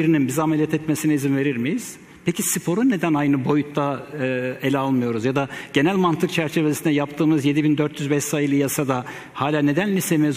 birinin bize ameliyat etmesine izin verir miyiz? Peki sporu neden aynı boyutta e, ele almıyoruz? Ya da genel mantık çerçevesinde yaptığımız 7405 sayılı yasada hala neden lise mezunu